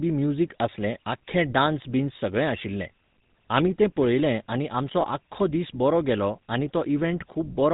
बी music आसलें आख्खें dance बिंस सगळें आशिल्लें. आमी तें पळयलें आनी आमचो आख्खो दीस बरो गेलो आनी तो इव्हेंट खूब बरो